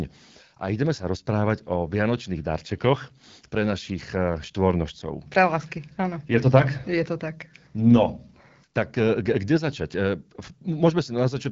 a ideme sa rozprávať o vianočných darčekoch pre našich eh, štvornožcov. Pre lásky, áno. Je to tak? Je to tak. No, tak e, kde začať? E, môžeme si na začiatok